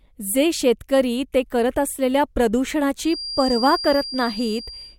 जे शेतकरी ते करत असलेल्या प्रदूषणाची पर्वा करत नाहीत,